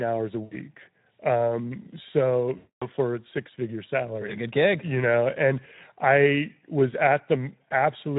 hours a week. Um, so, for a six figure salary. Pretty good gig. You know, and I was at the absolute